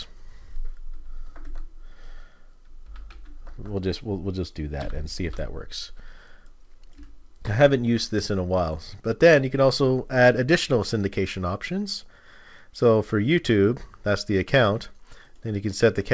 we'll just we'll, we'll just do that and see if that works. I haven't used this in a while, but then you can also add additional syndication options. So for YouTube, that's the account. Then you can set the